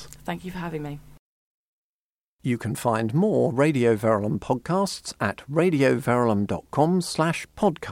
Thank you for having me. You can find more Radio Verulam podcasts at radioverulam.com slash podcast